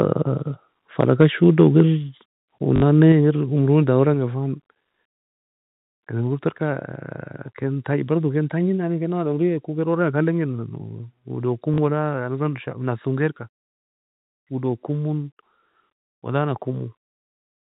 fala kashodo kir own nan ne عمر owen dawira engifan Helicopter ka ken tangi برضو ken tangi enani ken ademri weko orenga kalin genan owe doge komo ولا nason غير ka owe doge komo ولا nukomo.